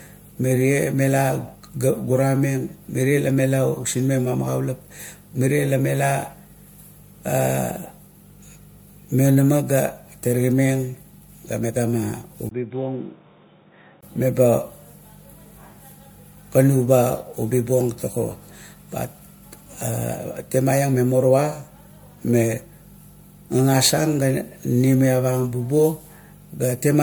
Mire mela gurameng, mere la mela usinmeng ma magaulap. Mire la mela a maionama ga terigimeng gamegama ubi buong meba kanu ba ubibong tago. Pa temaieng me morowa me gagas ung ga ninimiap ung bubuo, ga